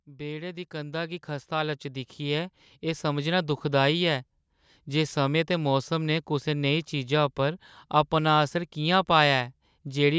बेह्‌ड़े दी कंधा गी खस्ताहाल दशा च दिक्खियै, एह् समझना दुखदाई ऐ जे समें ते मौसम ने कुसै नेही चीजा पर अपना असर किʼयां पाया ऐ जेह्ड़ी